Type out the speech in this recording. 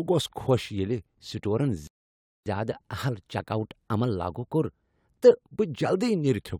گوس خوش ییٚلہ سٹورن زیادٕ اہل چیک آؤٹ عمل لاگو کوٚر تہٕ بہٕ جلدی نیرتھ